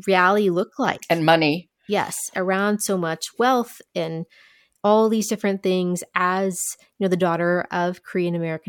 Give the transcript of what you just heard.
reality looked like. And money. Yes, around so much wealth and all these different things as, you know, the daughter of Korean American